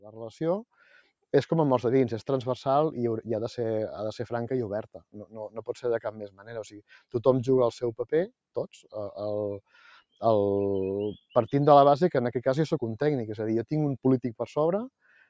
La relació és com amb els de dins, és transversal i, i ha, de ser, ha de ser franca i oberta, no, no, no pot ser de cap més manera. O sigui, tothom juga el seu paper, tots, el, el, partint de la base que en aquest cas jo sóc un tècnic, és a dir, jo tinc un polític per sobre